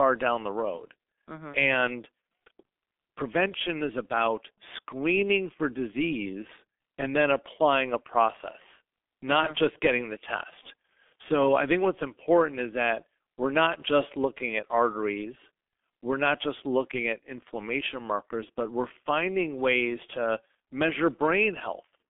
down the road. Mm-hmm. And prevention is about screening for disease and then applying a process, not mm-hmm. just getting the test. So I think what's important is that we're not just looking at arteries, we're not just looking at inflammation markers, but we're finding ways to measure brain health.